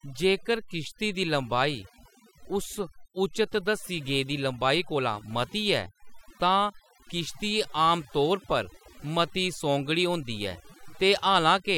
जेकर किश्ती दी लम्बाई उस उचत दस्सी गेदी लम्बाई कोला मती ऐ, तां किश्ती आमतौर पर मती सौंगड़ी होंदी ऐ, ते हालां-के